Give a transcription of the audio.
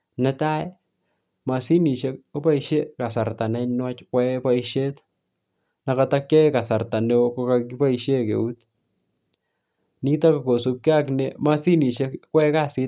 netai moshinishek koboishen kasarta nenwach koyoe boishet nekoto kiyoe kasarta nekoi kokokiboishn eut nitok kosupkee ak ne moshinishek koyoe kasit